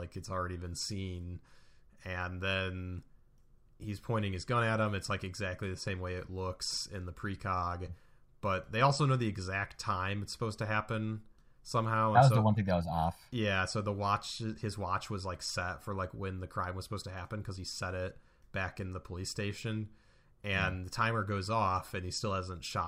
like it's already been seen, and then he's pointing his gun at him. It's like exactly the same way it looks in the precog, but they also know the exact time it's supposed to happen somehow. That was so, the one thing that was off. Yeah, so the watch, his watch was like set for like when the crime was supposed to happen because he set it back in the police station, and hmm. the timer goes off and he still hasn't shot